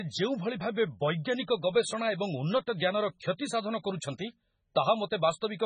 ଯେଉଁଭଳି ଭାବେ ବୈଜ୍ଞାନିକ ଗବେଷଣା ଏବଂ ଉନ୍ନତଜ୍ଞାନର କ୍ଷତି ସାଧନ କରୁଛନ୍ତି, ତାହା ମୋତେ ବାସ୍ତବିକ